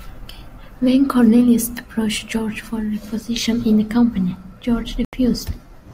When Cornelius approached George for a position in the company, George refused.